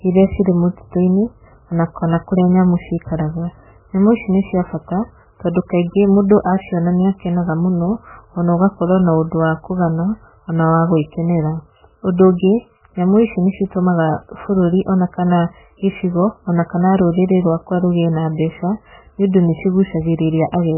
irĩa cirĩ mũtitũ-inĩ ona kana kũrĩa nyamũ ciikaraga. Nyamũ ici nĩ cia bata, tondũ kaingĩ mũndũ aciona nĩ akenaga mũno, ona ũgakorwo na ũndũ wa kũgana ona wa gwĩkenera. Ũndũ ũngĩ, nyamũ ici nĩ citũmaga bũrũri ona kana gĩcigo ona kana rũrĩrĩ rwakwa rũgiĩ na mbeca, nĩ ũndũ nĩ cigucagĩrĩria